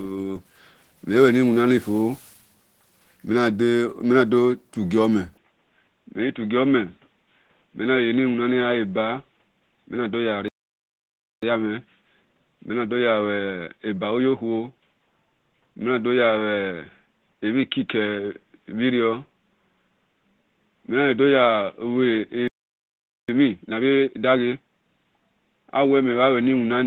me luemiwi nahi fo mhe nadho tugiome, meghi tugiomhe mhene yeniwina ni ya ghaleba, mhena dho yariokhhu mhe dho yaluebalu yokuo mhenaya lue bade ghe, ewe mhen mhanlue eniwina ni